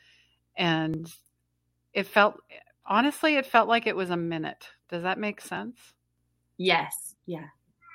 and it felt eh, honestly, it felt like it was a minute. Does that make sense? Yes. Yeah.